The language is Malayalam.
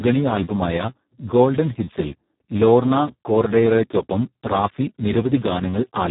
കൊങ്കണി ആൽബമായ ഗോൾഡൻ ഹിറ്റ്സിൽ, ലോർണ കോർഡെയ്റോയ്ക്കൊപ്പം റാഫി നിരവധി ഗാനങ്ങൾ